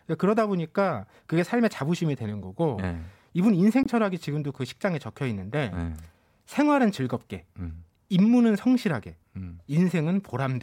그러니까 그러다 보니까 그게 삶의 자부심이 되는 거고 네. 이분 인생 철학이 지금도 그 식장에 적혀 있는데 네. 생활은 즐겁게, 음. 임무는 성실하게, 음. 인생은 보람되게.